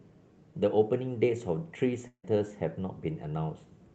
the opening dates of the three centres have not been announced